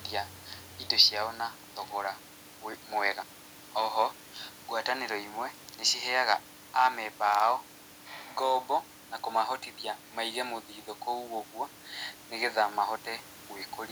kwendia indo ciao na thogora mwega, oho ngwatanĩro imwe, nĩ ciheaga a memba ao ngombo na kũmahotithia maige mũthithũ kũu ũgwo, nĩgetha mahote gwĩkũria